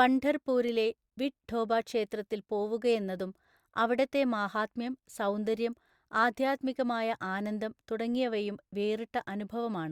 പംഢർ പൂരിലെ വിട് ഠോബാ ക്ഷേത്രത്തിൽ പോവുകയെന്നതും അവിടത്തെ മാഹാത്മ്യം, സൗന്ദര്യം, ആധ്യാത്മികമായ ആനന്ദം തുടങ്ങിയവയും വേറിട്ട അനുഭവമാണ്.